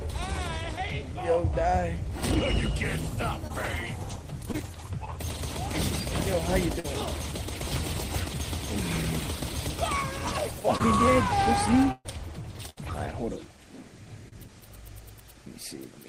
Yo, die. You can't stop me! Yo, how you doing? fucking dead. We'll see. Alright, hold up. Let me see. Let me